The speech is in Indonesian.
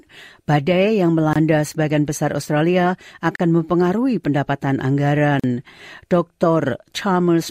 badai yang melanda sebagian besar Australia akan mempengaruhi pendapatan anggaran. Dr. Chalmers